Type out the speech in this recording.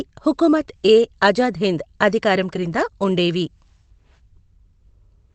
హుకుమత్ ఎ ఆజాద్ హింద్ అధికారం క్రింద ఉండేవి.